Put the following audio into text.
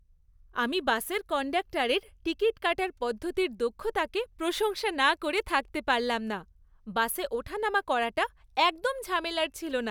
আমি বাসের কন্ডাক্টরের টিকিট কাটার পদ্ধতির দক্ষতাকে প্রশংসা না করে থাকতে পারলাম না। বাসে ওঠা নামা করাটা একদম ঝামেলার ছিল